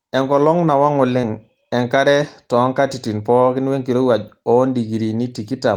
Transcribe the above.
Eenkolong' nawang' oleng':enkare too nkatitin pooki wenkirowuaj oo ndikirini tikitam